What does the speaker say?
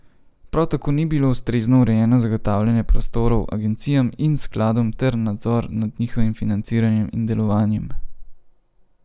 Prav tako ni bilo ustrezno urejeno zagotavljanje prostorov agencijam in skladom ter nadzor nad njihovim financiranjem in delovanjem.